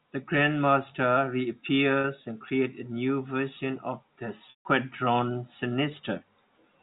The Grandmaster reappears and creates a new version of the Squadron Sinister.